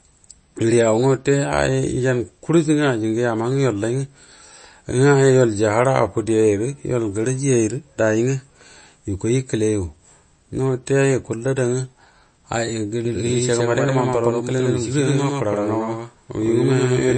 yau wate ah yvjan kurut ngwə ajie ngwə yama ngwə guallay ngwa yual jiara fuderə yual gareji ay rə dayyay ngwə yukuay yəkəle yu ngwə wute yu kuel da ada ngwe aji ngwə yociago maday ga ma mbalau məkvəle maw ngucie huəro yamgwv ga ngwə you mu yəma yual